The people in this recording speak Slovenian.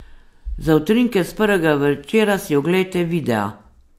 Za utrinke s prvega večera si oglejte videa!